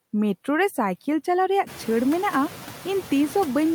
Metro ᱨᱮ cycle ᱪᱟᱞᱟᱣ ᱨᱮᱭᱟᱜ ᱪᱷᱟᱹᱲ ᱢᱮᱱᱟᱜᱼᱟ ᱾ ᱤᱧ ᱛᱤᱥ ᱦᱚᱸ ᱵᱟᱹᱧ